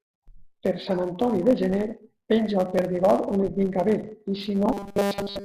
Per Sant Antoni de Gener, penja el perdigot on et vinga bé, i si no, per Sant